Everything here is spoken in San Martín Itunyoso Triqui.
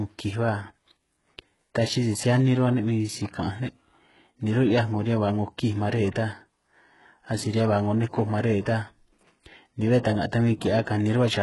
kij ba, ta chi'i sisi anin rruba ne' bin sisi ka'anj ne' ni run' 'hiaj riñan ñan ba 'ngo kij mare ta, asi riñan ba nej 'ngo koj mare ta ni bé ta'nga ta bin ki'hiaj kanin chuhua chaa